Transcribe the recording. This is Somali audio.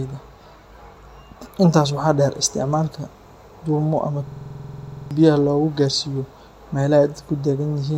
Intaas waxaa dheer, isticmaalka dhuumo ama biyaha loogu gaarsiiyo meelaha ay dadku daggan yihiin